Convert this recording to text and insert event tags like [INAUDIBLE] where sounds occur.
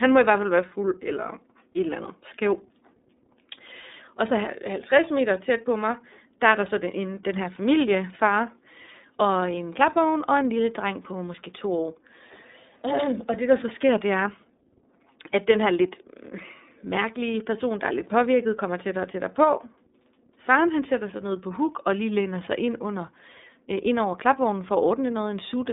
han må i hvert fald være fuld eller et eller andet skæv. Og så 50 meter tæt på mig, der er der så den, en, den her familie, far og en klapvogn og en lille dreng på måske to år. [CLEARS THROAT] Og det, der så sker, det er, at den her lidt mærkelige person, der er lidt påvirket, kommer tættere og tættere på. Faren han sætter sig ned på huk og lige læner sig ind under øh, ind over klapvognen for at ordne noget, en sut